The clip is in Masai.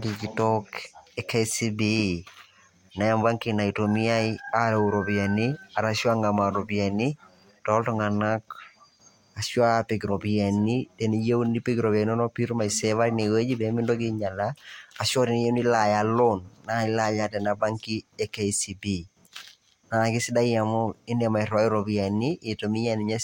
kitok e KCB, naa e banki naitumiai areu iropiyiani arashu aang`amaa iropiyiani too iltung`ank, ashu aapik iropiyiani. Teniyieu nipik iropiyiani inonok pee itum ai saver teina wueji pee mintoki ainyialaa , ashu teniyieu nilo aya loan naa ilo aya tena benki e KCB. Naa keisidai amu idim airiwai irropiyiani intumia ninye